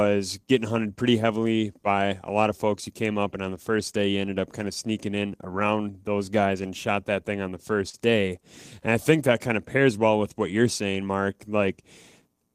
was getting hunted pretty heavily by a lot of folks. You came up, and on the first day, you ended up kind of sneaking in around those guys and shot that thing on the first day. And I think that kind of pairs well with what you're saying, Mark. Like,